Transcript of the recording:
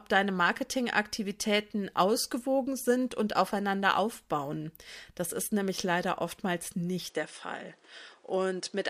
deine Marketingaktivitäten ausgewogen sind und aufeinander aufbauen. Das ist nämlich leider oftmals nicht der Fall. Und mit